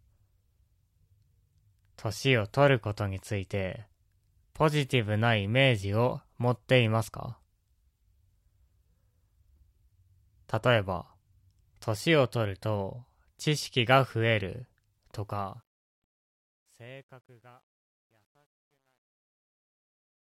年を取ることについてポジティブなイメージを持っていますか例えば年を取ると知識が増えるとか性格が優しくなるとか